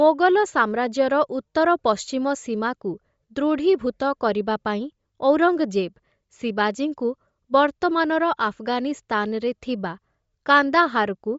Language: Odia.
ମୋଗଲ ସାମ୍ରାଜ୍ୟର ଉତ୍ତର ପଶ୍ଚିମ ସୀମାକୁ ଦୃଢ଼ୀଭୂତ କରିବା ପାଇଁ ଔରଙ୍ଗଜେବ୍‌, ଶିବାଜୀଙ୍କୁ ବର୍ତ୍ତମାନର ଆଫଗାନିସ୍ତାନ୍‌ରେ ଥିବା କାନ୍ଦାହାର୍‌କୁ